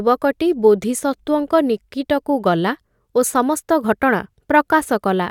ଯୁବକଟି, ବୋଧିସତ୍ତ୍ଵଙ୍କ ନିକଟକୁ ଗଲା, ଓ ସମସ୍ତ ଘଟଣା ପ୍ରକାଶ କଲା ।